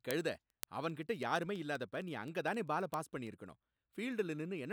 கழுத! அவன்கிட்ட யாருமே இல்லாதப்ப நீ அங்கதானே பால பாஸ் பண்ணி இருக்கணும். ஃபீல்டுல நின்னு